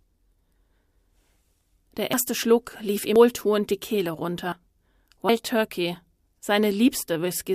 Der erste Schluck lief ihm wohltuend die Kehle runter. Wild Turkey, seine liebste